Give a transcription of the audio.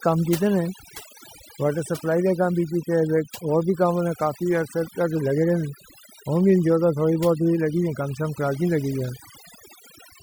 کم کردے نی۔ Water supply کم بھی کردے ہے اور ہور کم وی ہے۔ کافی عرصے تک لگی رہے۔ اوہ وی زیادہ تھوڑی بہت لگی ہوئی ہے، کم شم کراتی لگی ہے۔